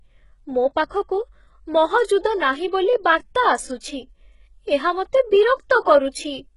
ମୋ ପାଖକୁ 'ମହଜୁଦ ନାହିଁ' ବୋଲି ବାର୍ତ୍ତା ଆସୁଛି, ଏହା ମୋତେ ବିରକ୍ତ କରୁଛି।